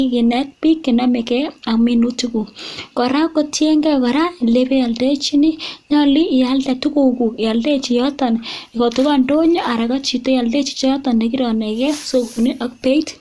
chekikinet bik chenomekei ak minutik kuuk ko tiengei kora ole ibialdochini nyolu ialde tuguk kuk ialdechi yotok ngotko kobo ndonyo anan bo chito ne ialdochini chichotok nekiro naikei sikwoun ak beit